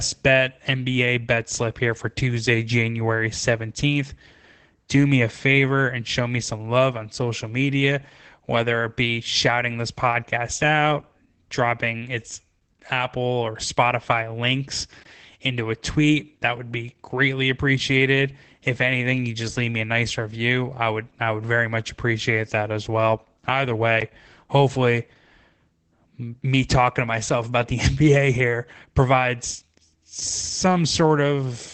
best bet NBA bet slip here for Tuesday, January 17th. Do me a favor and show me some love on social media, whether it be shouting this podcast out, dropping its Apple or Spotify links into a tweet. That would be greatly appreciated. If anything, you just leave me a nice review. I would I would very much appreciate that as well. Either way, hopefully me talking to myself about the NBA here provides some sort of